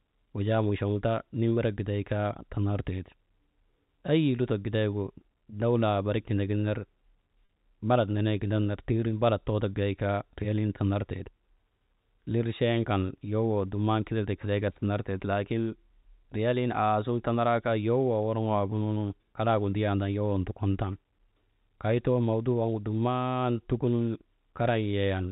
wujaa muchoŋ ta nimirek giday kaa tanar tee ti eyi lutok gidaygu dawlaa barik tindagin ner balat nenee gindan ner tiŋirin balat too ti gagay kaa, riyalin tanartee ti, lirchen kan yowoo dumman kindetee kiday kaa tanar tee ti laakin, riyalin aasuŋ tanaraa kaa yowoo worŋoo waagunu, kalagu ndiyan ndan yowoo dukon tan. Kay too mowduu waŋ gu dumman tukunun karan yayan